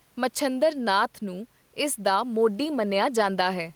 ਮਛੰਦਰ ਨਾਥ ਨੂੰ ਇਸ ਦਾ ਮੋਢੀ ਮੰਨਿਆਾ ਜਾਂਦਾ ਹੈ।